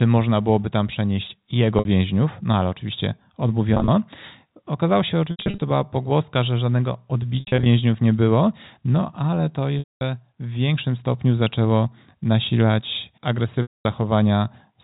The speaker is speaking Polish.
można byłoby tam przenieść jego więźniów, no ale oczywiście odmówiono. Okazało się oczywiście, że to była pogłoska, że żadnego odbicia więźniów nie było, no ale to jeszcze w większym stopniu zaczęło nasilać agresywne zachowania